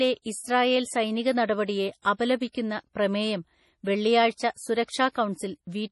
Israel സൈനിക നടപടിയെ അപലപിക്കുന്ന പ്രമേയം വെള്ളിയാഴ്ച സുരക്ഷാ കൗൺസിൽ വീറ്റോ